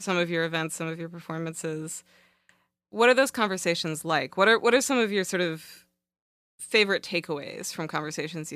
some of your events, some of your performances, what are those conversations like? What are what are some of your sort of favorite takeaways from conversations